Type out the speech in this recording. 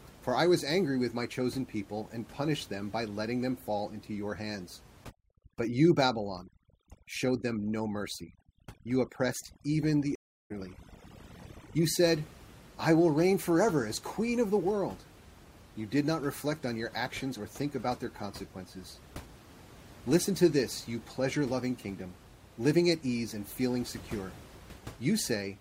For I was angry with my chosen people and punished them by letting them fall into your hands. But you, Babylon, showed them no mercy. You oppressed even the elderly. You said, I will reign forever as queen of the world. You did not reflect on your actions or think about their consequences. Listen to this, you pleasure loving kingdom, living at ease and feeling secure. You say,